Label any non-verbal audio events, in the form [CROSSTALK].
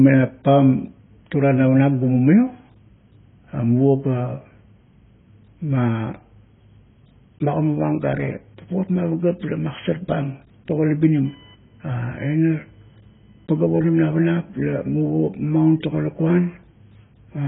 muvo ga ma magimavang gare, papot ma pagap la magasarpang togo libinim [HESITATION] pagap onim navanap la muvo maun togo lakuan,